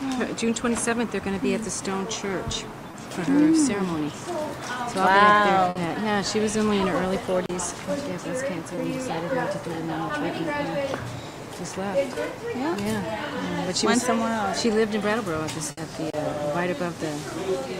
her June 27th. They're going to be mm. at the Stone Church for her mm. ceremony. So I'll wow. be up there for that. Yeah, she was only in her early 40s when she had breast cancer and decided not to do the normal treatment. And just left. Yeah. Yeah. but she went was, somewhere else. She lived in Brattleboro at, this, at the uh, right above the health